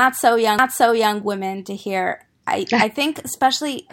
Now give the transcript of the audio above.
not so young women to hear I, I think especially